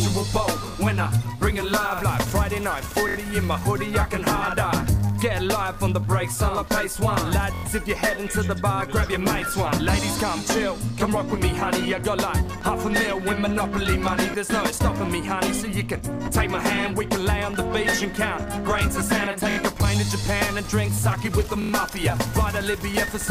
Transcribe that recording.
you will bowl when I bring it live like Friday night. 40 in my hoodie, I can hard eye. Get live on the brakes on a pace one. Lads, if you're heading to the bar, grab your mates one. Ladies, come chill, come rock with me, honey. I got like half a mil with Monopoly money. There's no stopping me, honey. So you can take my hand, we can lay on the beach and count grains of sand and take a plane to Japan and drink sake with the mafia. Ride to Libya for some